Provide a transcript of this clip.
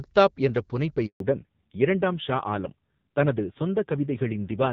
அஃதாப் என்ற புனைப்பெயருடன் இரண்டாம் ஷா ஆலம் தனது சொந்த கவிதைகளின் திவானை